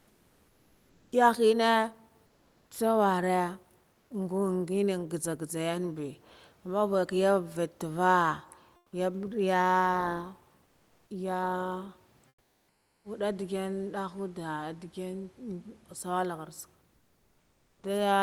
yahina tsawara ngun ngine gazu gaza yanbe, yabaka yantuva ya ya ya wadda digim yahuda a digin sawalla tst